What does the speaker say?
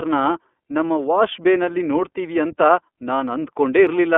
ಕಾರ್ನ ನಮ್ಮ ವಾಶ್ ಬೇನಲ್ಲಿ ನೋಡ್ತೀವಿ ಅಂತ ನಾನ್ ಅಂದ್ಕೊಂಡೇ ಇರ್ಲಿಲ್ಲ.